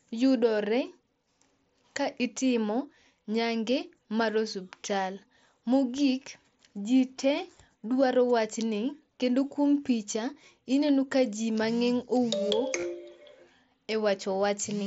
yudore ka itimo nyange mar osuptal. Mogik ji te dwaro wachni kendo kuom picha ineno ka ji mang'eng owuok e wacho wachni.